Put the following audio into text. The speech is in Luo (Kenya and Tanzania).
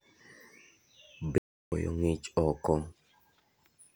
Be koyo ng'ich oko?